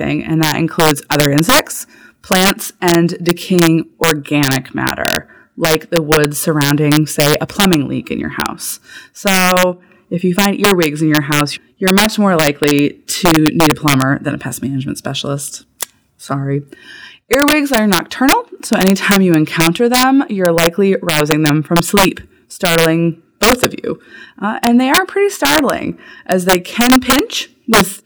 and that includes other insects, plants, and decaying organic matter, like the wood surrounding, say, a plumbing leak in your house. So if you find earwigs in your house, you're much more likely to need a plumber than a pest management specialist. Sorry. Earwigs are nocturnal, so anytime you encounter them, you're likely rousing them from sleep, startling both of you. Uh, and they are pretty startling, as they can pinch with